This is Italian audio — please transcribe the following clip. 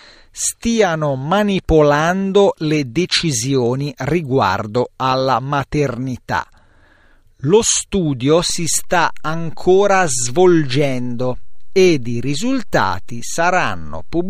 stiano manipolando le decisioni riguardo alla maternità. Lo studio si sta ancora svolgendo ed i risultati saranno